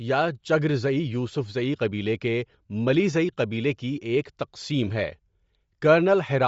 یا چگرزئی یوسفزئی قبیلے کے ملیزئی قبیلے کی ایک تقسیم ہے کرنل